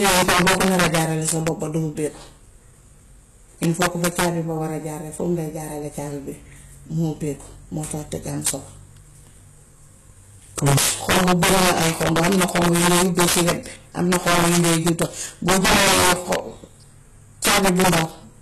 ñówee hitam boo ko naree jaarele sa bob ba du hubbeeku. Il faut que fa caabi ba war a jaar rekk foofu ngay jaarale caabi bi, mu ubbeeku. Moo tax tëj ham solo. Xomb barina ay xomb. Am na xomb yi ngay hubbee si wet bi, am xomb yi ngay juutal. Boo jëlee caabi bu ndaw